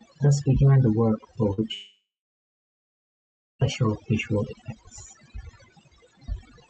Thus began the work for which visual effects.